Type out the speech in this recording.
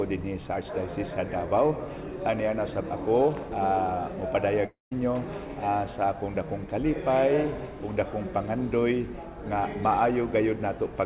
din sa Archdiocese sa Davao. Aniana sa ako, uh, ah, upadayag kaninyo uh, sa akong dakong kalipay, kung dakong pangandoy, nga maayo gayod nato